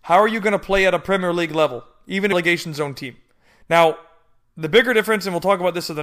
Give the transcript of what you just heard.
how are you going to play at a Premier League level, even relegation zone team? Now, the bigger difference, and we'll talk about this at